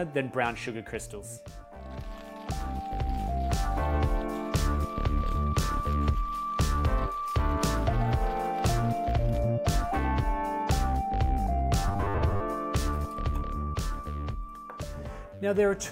than brown sugar crystals. Now there are two